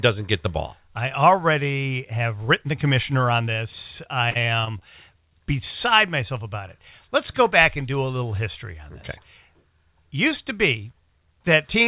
doesn't get the ball? I already have written the commissioner on this. I am beside myself about it. Let's go back and do a little history on this. Okay. Used to be that teams